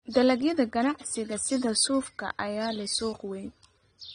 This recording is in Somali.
Dalagyada ganacsiga sida suufka ayaa leh suuq weyn.